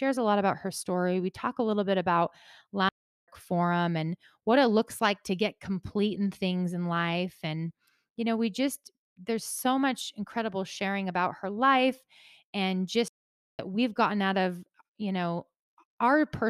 shares a lot about her story. We talk a little bit about Landmark Forum and what it looks like to get complete in things in life. And, you know, we just, there's so much incredible sharing about her life and just that we've gotten out of, you know, our personal